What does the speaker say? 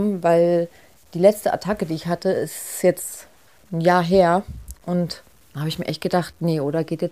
weil die letzte Attacke, die ich hatte, ist jetzt ein Jahr her. Und da habe ich mir echt gedacht, nee, oder geht jetzt